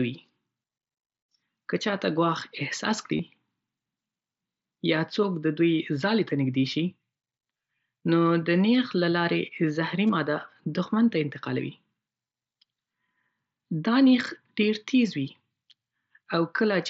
که چاته ګواښ احساس کړي، یا څوک د دوی ځاله ته نږدې شي، نو د نېښ له لارې زهري ماده دښمن ته انتقالوي. دا نېښ ډېر تېز وي، او کله چې